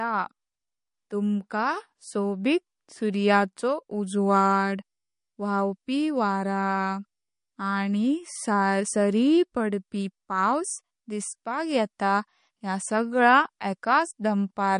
तुमका सोबीत सूर्याचो उजवाड, व्हावपी वार आनी सरी पडपी पावस दिसपाक येता ह्या सगला एकाच दानपर